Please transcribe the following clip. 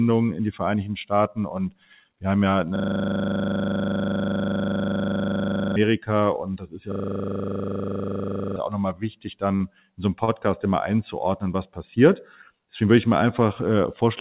in die Vereinigten Staaten und wir haben ja eine, Amerika und das ist ja ja auch nochmal wichtig, dann in so einem Podcast immer einzuordnen, was passiert. Deswegen würde ich mal einfach äh, vorschlagen,